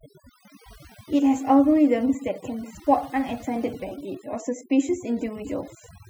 it has algorithms that can spot unattended baggage or suspicious individuals